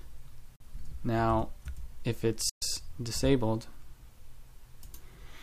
Now, if it's disabled,